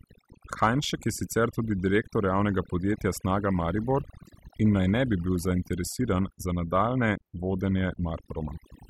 Hajnšek je sicer tudi direktor javnega podjetja Snaga Maribor in naj ne bi bil zainteresiran za nadaljnje vodenje Marproma.